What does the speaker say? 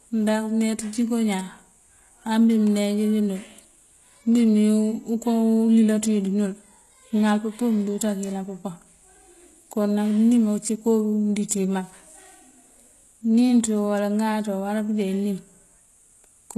Ndah mëmeeţ jiko ñaan ambi mëneej dínul abi mënwín uko uliláaţú wí dí nul këŋal pëpën mëndúuţa këyëlan pëpën. Kon nak bënim ací ko undíiţ wí mak. Níinţo wala ŋáaţo wará pëjá inim